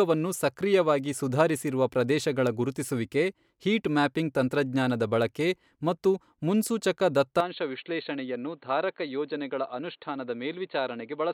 ರೋಗವನ್ನು ಸಕ್ರಿಯವಾಗಿ ಸುಧಾರಿಸಿರುವ ಪ್ರದೇಶಗಳ ಗುರುತಿಸುವಿಕೆ, ಹೀಟ್ ಮ್ಯಾಪಿಂಗ್ ತಂತ್ರಜ್ಞಾನದ ಬಳಕೆ ಮತ್ತು ಮುನ್ಸೂಚಕ ದತ್ತಾಂಶ ವಿಶ್ಲೇಷಣೆಯನ್ನು ಧಾರಕ ಯೋಜನೆಗಳ ಅನುಷ್ಠಾನದ ಮೇಲ್ವಿಚಾರಣೆಗೆ